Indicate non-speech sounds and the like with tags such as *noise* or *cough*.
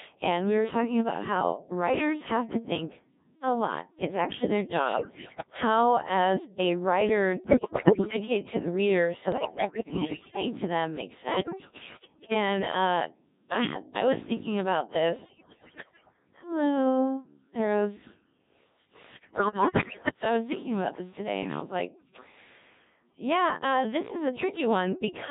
And we were talking about how writers have to think a lot. It's actually their job. How, as a writer, do you communicate to the reader so that everything you're saying to them makes sense? And uh, I, *laughs* I was thinking about this hello, Eros. Uh, *laughs* so I was thinking about this today and I was like, yeah, uh, this is a tricky one